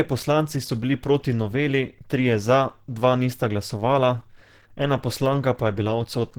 poslanci so bili proti noveli, trije za, dva nista glasovala, ena poslanka pa je bila odsotna.